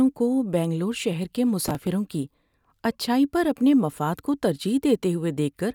کو بنگلور شہر کے مسافروں کی اچھائی پر اپنے مفاد کو ترجیح دیتے ہوئے دیکھ کر